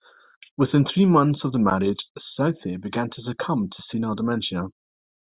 Within three months of the marriage, Southey began to succumb to senile dementia.